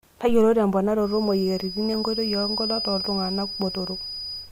Tayiolo temponaroto moyiaritin enkoitoi oonkulak tooltung'ana botorok.